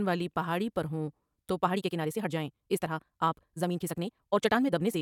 والی پہاڑی پرہوں تو پہاڑی کے کنارے سے ہٹ جائیں اس طرح آپ زمین کھسکنے اور چٹان میں دبنے